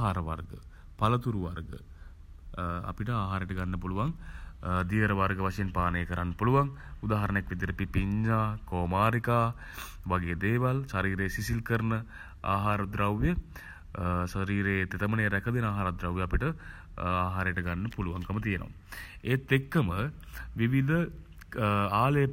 ආහාර වර්ග පළතුරු වර්ග අපිට ආහාරයට ගන්න පුළුවන්. දියර වර්ග වශයෙන් පානය කරන්න පුළුවන්. උදාහරණයක් විදියට පිපිඤ්ඤා කෝමාරිකා වගේ දේවල් ශරීරය සිසිල් කරන ආහාර ද්‍රව්‍ය ශරීරයේ තෙතමනය රැක දෙන ආහාර ද්‍රව්‍ය අපිට ආහාරයට ගන්න පුළුවන්කම තියෙනවා. ඒත් එක්කම විවිධ ආලේපන